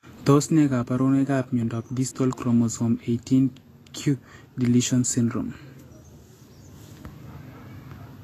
Tos ne kaborunoikap miondop Distal chromosome 18q deletion syndrome?